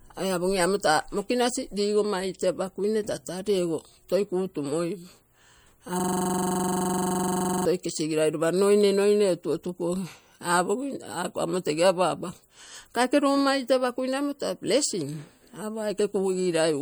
oi apagim iam taa moginasi ligonma ite apaguine ree ogo tata ree ogo toi kuu tumoin apo toi lopa kesigirei noinee, noinee otuotugokim apogim ahh ako amo tege apaapaguu ako aike logonmai ite apaguine ako amo taa blessing apo aike kugui kilai